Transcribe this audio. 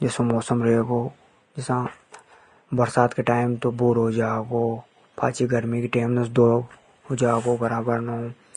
बरसात में भूरो होजा। गर्मी में सफेद